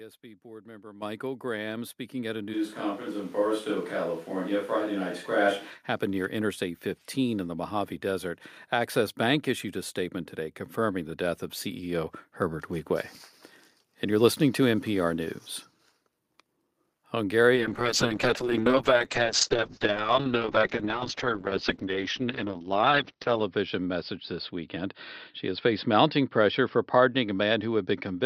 board member Michael Graham speaking at a news conference in Barstow, California. Friday night's crash happened near Interstate 15 in the Mojave Desert. Access Bank issued a statement today confirming the death of CEO Herbert Wigwe. And you're listening to NPR News. Hungarian President Katalin Novak has stepped down. Novak announced her resignation in a live television message this weekend. She has faced mounting pressure for pardoning a man who had been convicted